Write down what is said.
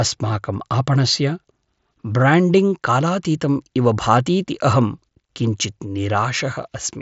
अस्माकम् आपणस्य ब्र्याण्डिङ्ग् कालातीतम् इव भातीति अहं किञ्चित् निराशः अस्मि।